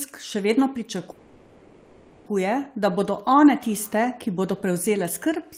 še vedno pričakuje, da bodo one tiste, ki bodo prevzele skrb